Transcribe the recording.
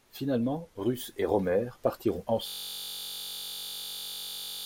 Finalement Ruth et Romer partiront ensemble